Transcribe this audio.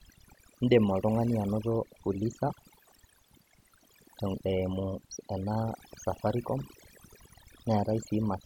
indim oltung'ani anoto fuliza, te eimu ena safarikom, neetai sii